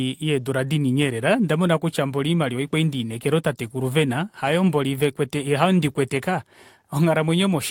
yeedula dinini eelela onda mona kutya mboli oimaliwa ei kwali ndeli neekela ootatekulu vena hayo mboli vekwete hayo ndikwete kaya onghalamwenyo moshili